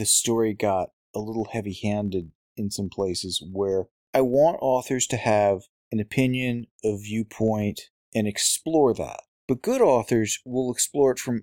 story got a little heavy-handed in some places where I want authors to have an opinion, a viewpoint, and explore that but good authors will explore it from